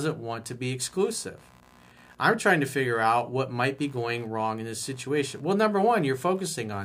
want to be exclusive. I'm trying to figure out what might be going wrong in this situation. Well, number one, you're focusing on